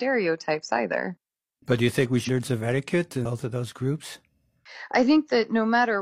stereotypes either but do you think we standards of etiquette in, both of those groups I think that no matter